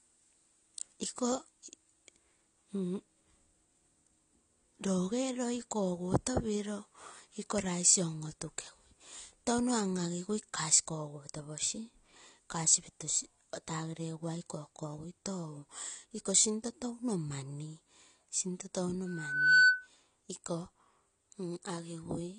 ikoo rogee loi koguotopino, iko rice on otukegui, touno an agigui nkaz koguotoposi, nkaz tagere oguai kokogui iko sinto touno mani, sinto touno mani. Iko agigui